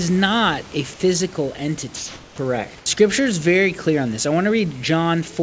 not a physical entity. Correct. Scripture is very clear on this. I want to read John